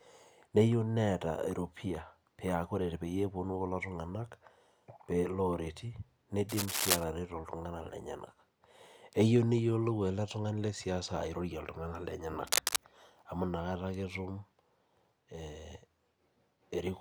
neyieu neeta eropiya ore peyie eponu lolotunganak nidim si atareto ltunganak lenyenak keyieu neyiolou ele tungani le siaisa airorie ltunganak lenyenak amu inakata nake itimu